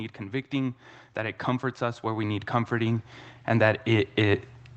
need convicting, that it comforts us where we need comforting, and that it, it,